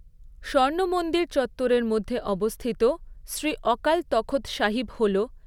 স্বর্ণমন্দির চত্বরের মধ্যে অবস্থিত শ্রী অকাল তখৎ সাহিব হল